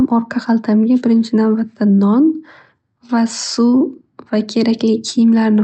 orqa haltamga birinchi nabatda non va suv kerakli kiyimlarni